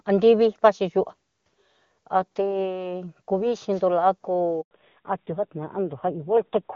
anrivii vaxhi yu'a, até kuvixii nro lako atiujanandó jaihó vuelta ku